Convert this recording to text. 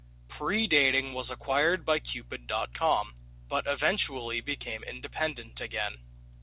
Pre-Dating was acquired by Cupid dot com, but eventually became independent again.